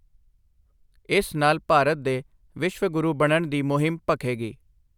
ਇਸ ਨਾਲ ਭਾਰਤ ਦੇ ਵਿਸ਼ਵ ਗੁਰੂ ਬਣਨ ਦੀ ਮੁਹਿੰਮ ਭਖੇਗੀ।